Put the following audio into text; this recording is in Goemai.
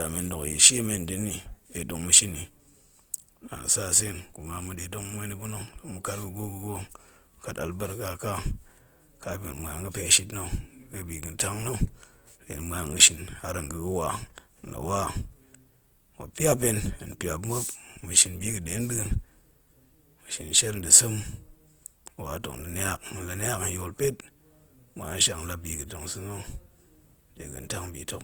ma̱ndamen dok yil she men ta̱ nni ɗe tong ma̱ shin ni naan sa sen, kuma ma̱ nɗe tong ma̱ muen ni pa̱na̱ ga̱ gwo ga̱ gwo ga̱ albarka ka. hen muan ga̱ ga̱ shin har hen ga̱ ga̱ wa, hen la wa, muop piap hen, hen piap muop ma̱ shin bi ga̱ ɗennda̱a̱n, ma̱ shin shel nda̱ sem, wa tong da̱ niak, hen la niak hen yol pet muan shang bi ga̱ tong sa̱ na̱ de ga̱a̱n tang bitok